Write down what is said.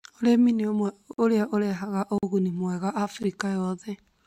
ũrĩmi nĩ ũmwe ũrĩa ũreha ũguni mwega Afrika yothe.